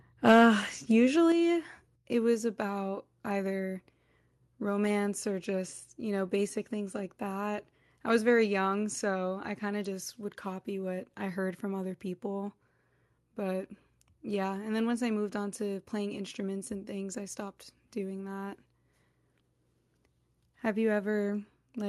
Uh, usually it was about either romance or just, you know, basic things like that. I was very young, so I kind of just would copy what I heard from other people. But yeah, and then once I moved on to playing instruments and things, I stopped doing that. Have you ever,